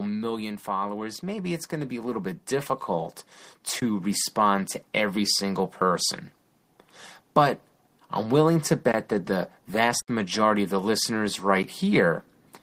million followers, maybe it's going to be a little bit difficult to respond to every single person. But I'm willing to bet that the vast majority of the listeners right here